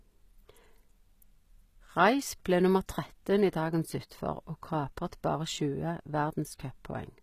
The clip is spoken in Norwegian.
Raich ble nummer 13 i dagens utfor, og kapret bare 20 verdenscuppoeng.